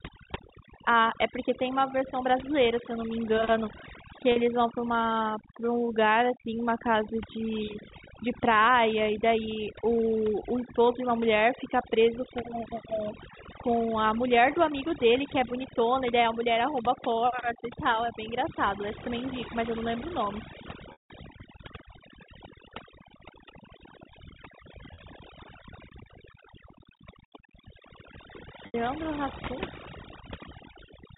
Ah, é porque tem uma versão brasileira, se eu não me engano, que eles vão para uma para um lugar assim, uma casa de, de praia e daí o, o esposo de uma mulher fica preso com com a mulher do amigo dele, que é bonitona, e daí a mulher arromba a porta e tal, é bem engraçado. Esse também indico, mas eu não lembro o nome. Leandro Hassum,